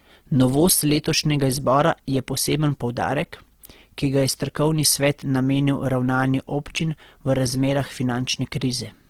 Novost letošnjega izbora je poseben poudarek, ki ga je strokovni svet namenil ravnanju občin v razmerah finančne krize.